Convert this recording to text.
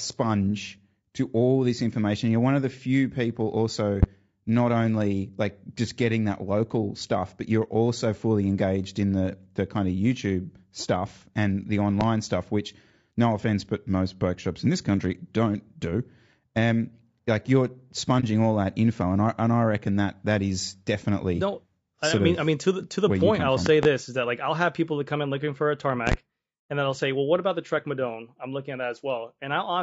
sponge to all this information. You're one of the few people also not only like just getting that local stuff, but you're also fully engaged in the the kind of YouTube stuff and the online stuff, which no offense, but most bike shops in this country don't do. Um, like you're sponging all that info, and I and I reckon that that is definitely no. I mean, I mean to the to the point, I'll from. say this is that like I'll have people that come in looking for a tarmac, and then I'll say, well, what about the Trek Madone? I'm looking at that as well, and I'll honestly